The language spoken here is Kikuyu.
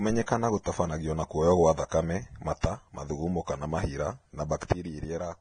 Kũmenyekana gũtabanagio na kuoywo gwa thakame ,mata, mathugumo kana mahira na bakteria irĩa irakũra